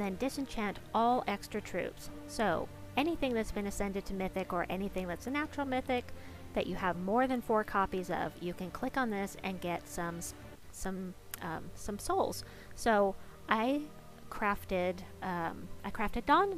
then disenchant all extra troops. So, anything that's been ascended to Mythic or anything that's a natural Mythic that you have more than four copies of, you can click on this and get some some um, some souls. So I crafted um, I crafted